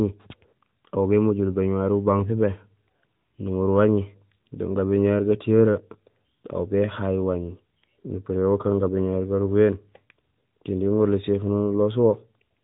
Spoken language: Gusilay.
bémojool ubéñuwari ubang pépé, nuŋorul waŋi. Do gabéñuwar gatiyoree, aw béhay wañi, nupuréén wo ukaan gabéñuwar garubahéén, kinding uŋorul éséfuno nuloos wo